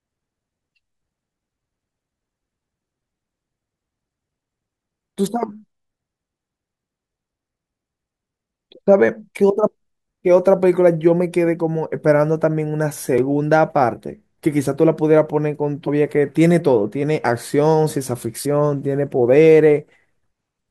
¿Tú sab- tú sabes, qué otra, qué otra película yo me quedé como esperando también una segunda parte? Que quizás tú la pudieras poner con tu novia, que tiene todo. Tiene acción, ciencia ficción, tiene poderes.